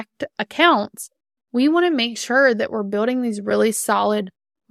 accounts, we want to make sure that we're building these really solid